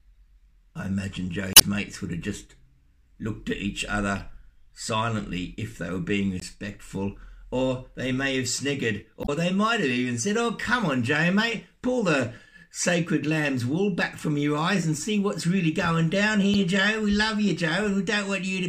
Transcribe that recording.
I imagine Joe's mates would have just looked at each other silently if they were being respectful, or they may have sniggered, or they might have even said, Oh, come on, Joe, mate, pull the sacred lamb's wool back from your eyes and see what's really going down here, Joe. We love you, Joe, and we don't want you to